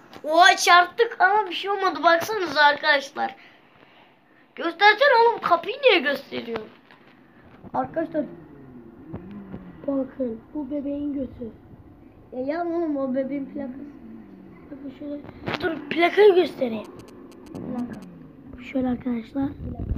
Oha çarptık ama bir şey olmadı baksanıza arkadaşlar. Göstersen oğlum kapıyı niye gösteriyorum Arkadaşlar bakın bu bebeğin götü. Ya yan oğlum o bebeğin plakası. Bakın şöyle dur plakayı göstereyim. Plaka. Şöyle arkadaşlar.